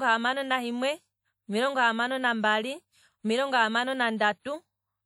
hamano nahimwe, omilongo hamano nambali, omilongo hamano nandatu,